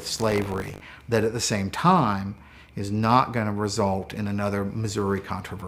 slavery that at the same time is not going to result in another Missouri controversy,